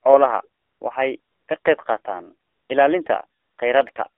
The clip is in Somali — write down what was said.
Xooluhu waxay ka qaybqaataan ilaalinta kheyraadka.